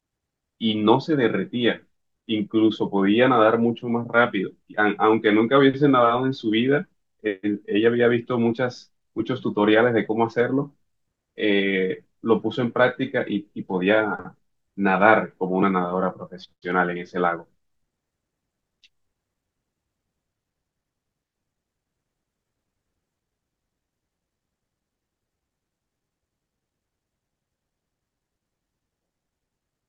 y no se derretía. Incluso podía nadar mucho más rápido. A- Aunque nunca hubiese nadado en su vida, eh, ella había visto muchas, muchos tutoriales de cómo hacerlo. eh, lo puso en práctica y, y podía nadar como una nadadora profesional en ese lago.